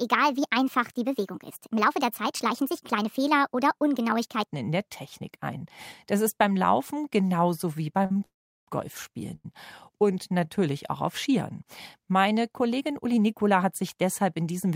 egal wie einfach die Bewegung ist, im Laufe der Zeit schleichen sich kleine Fehler oder Ungenauigkeiten in der Technik ein. Das ist beim Laufen genauso wie beim Golfspielen und natürlich auch auf Skiern. Meine Kollegin Uli Nicola hat sich deshalb in diesem